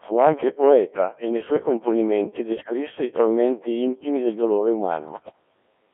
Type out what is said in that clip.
Fu anche poeta e nei suoi componimenti descrisse i tormenti intimi del dolore umano.